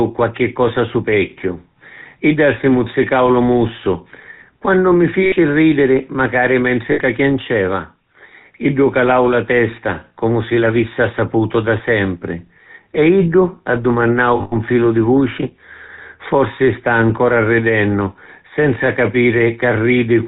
quacchi cosa supecchiu?” Idda si muzzicau lu mussu. “Quannu mi fici ridiri macari mentri ca chianceva”. Iddu calau la testa, comu si l’avissi saputu da sempri. “E iddu?” addumannau cu ‘n filu di vuci. “Forsi sta ancora ridennu… senza capiri ca ridi cu